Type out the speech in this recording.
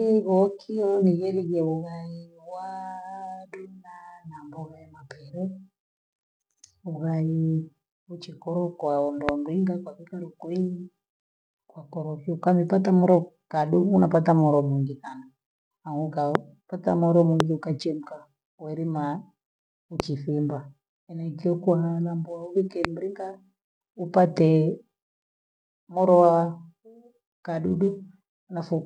waakyo nilieligana naye waa denna na mbogana tena ughaiyi uchikolo kwa wendo wa mlimbe kwa kwake ndo kwenyu, kwa korofi kalo upate moro kabei, unapata moro mwingi sana, naunga ho kipata moro mwingi ukachemka welima uchifimba, na inkiwa kwa wale ambao wikemlinga upatee moroo, kadudu nasokoro